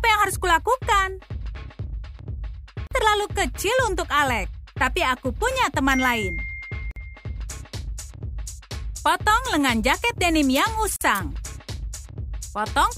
yang harus kulakukan? Terlalu kecil untuk Alex. tapi aku punya teman lain. Potong lengan jaket denim yang usang. Potong